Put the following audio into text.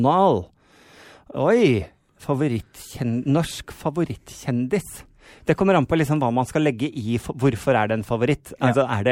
Oi! Favorittkjend norsk favorittkjendis. Det kommer an på liksom hva man skal legge i hvorfor er det en favoritt. Altså, Er det